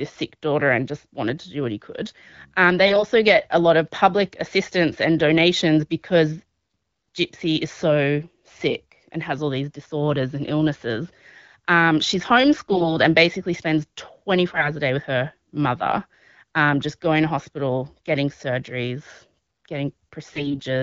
this sick daughter and just wanted to do what he could. Um, they also get a lot of public assistance and donations because Gypsy is so sick and has all these disorders and illnesses. Um, she's homeschooled and basically spends 24 hours a day with her mother, um, just going to hospital, getting surgeries, getting procedures.